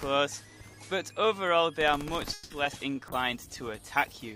close, but overall they are much less inclined to attack you.